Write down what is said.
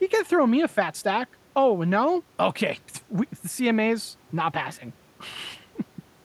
He can throw me a fat stack. Oh no. Okay. We, the CMA's not passing.